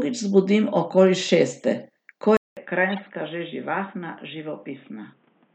drugič zbudim okoli šeste, ko je Kranjska že živahna, živopisna.